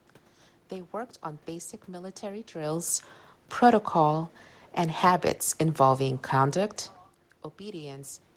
They worked on basic military drills, protocol, and habits involving conduct, obedience